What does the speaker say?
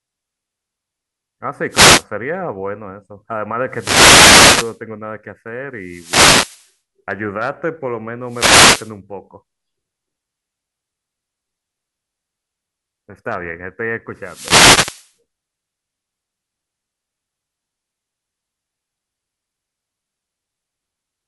ah, sí, claro, sería bueno eso. Además de que tú sabes, ahora mismo no tengo nada que hacer y bueno, ayudarte por lo menos me va a entretener un poco. Está bien, estoy escuchando.